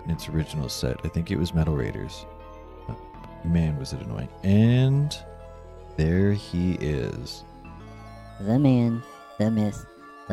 in its original set. I think it was Metal Raiders. Uh, man, was it annoying. And there he is. The man, the myth, the